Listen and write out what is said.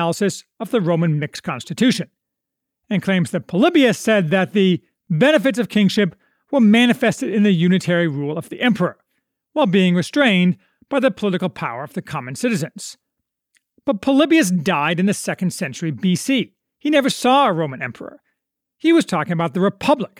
analysis of the Roman mixed constitution, and claims that Polybius said that the benefits of kingship were manifested in the unitary rule of the emperor, while being restrained by the political power of the common citizens. But Polybius died in the second century BC. He never saw a Roman emperor. He was talking about the Republic,